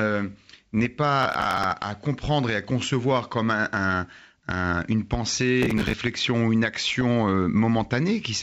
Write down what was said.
euh, n'est pas à, comprendre et à concevoir comme un, une pensée, une réflexion, ou une action euh, momentanée qui